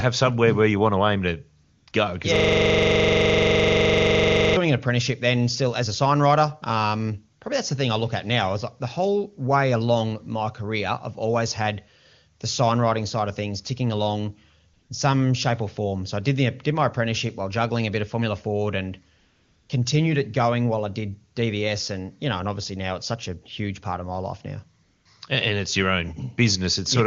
have somewhere where you want to aim to go because yeah. doing an apprenticeship then, still as a signwriter. Um, probably that's the thing I look at now. Is like the whole way along my career, I've always had the signwriting side of things ticking along in some shape or form. So I did the did my apprenticeship while juggling a bit of Formula Ford and continued it going while I did DVS and you know, and obviously now it's such a huge part of my life now. And it's your own business. It's yeah. sort